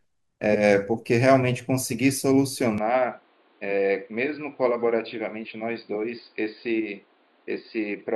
porque realmente conseguir solucionar, é, mesmo colaborativamente nós dois, esse esse